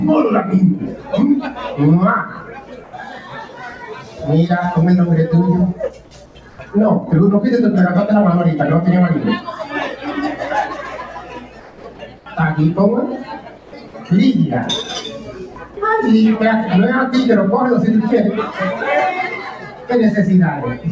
amor a mí. Mira, ¿cómo el nombre tuyo? No, pero no fuiste te agarraste la mano ahorita, no tenía manito. Aquí, ¿cómo? Lidia no es a ti, pero cógelo si tú quieres. ¿Qué necesidades?